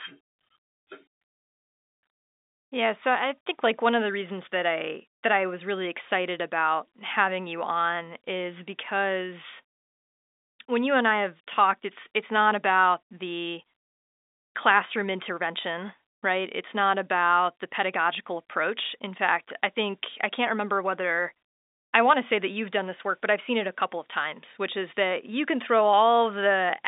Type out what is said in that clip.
Yeah, so I think like one of the reasons that I that I was really excited about having you on is because when you and I have talked, it's it's not about the classroom intervention, right? It's not about the pedagogical approach. In fact, I think I can't remember whether I want to say that you've done this work, but I've seen it a couple of times, which is that you can throw all the